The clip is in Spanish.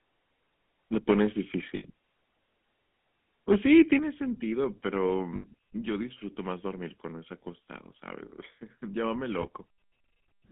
Lo pones difícil. Pues sí, tiene sentido, pero mm, yo disfruto más dormir con eso acostado, ¿sabes? Llámame loco.